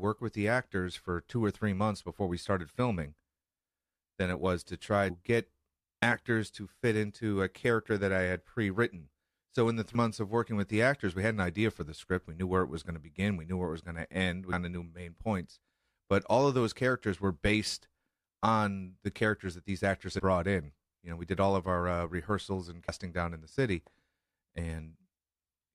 work with the actors for two or three months before we started filming than it was to try get actors to fit into a character that I had pre-written. So in the three months of working with the actors, we had an idea for the script. We knew where it was going to begin. We knew where it was going to end. We kind of knew main points, but all of those characters were based on the characters that these actors had brought in. You know, we did all of our uh, rehearsals and casting down in the city, and